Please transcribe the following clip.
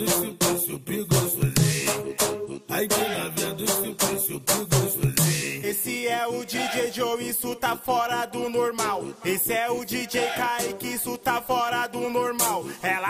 gostosinho. Esse é o DJ Joe, isso tá fora do normal. Esse é o DJ Kaique, isso tá fora do normal. Ela